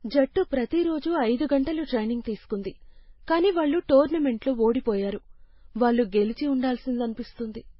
జట్టు ప్రతి రోజూ ఐదు గంటలు ట్రైనింగ్ తీసుకుంది, కానీ వాళ్ళు టోర్నమెంట్లో ఓడిపోయారు. వాళ్ళు గెలిచి ఉండాల్సిందనిపిస్తుంది.